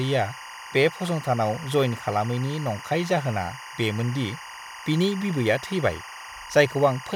बे फसंथानाव जइन खालामैनि नंखाय जाहोना बेमोन दि बिनि बिबैया थैबाय, जायखौ आं